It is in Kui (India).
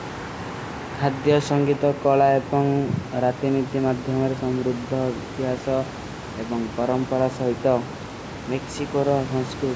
ଖାଧ୍ଯା ସଂଗୀତା, କଳା ଏପନ୍ଗ, ରାତେ ନିର୍ଦୀ ମାଧ୍ଯମାର ସମ୍ରୁଦ୍ଧା, ଅଗତିଯାସା ଏବଂଗ ପରମ୍ପରା ସହିତା। ମେକ୍ସୀକ ଔର ସଂସ୍କୃତି,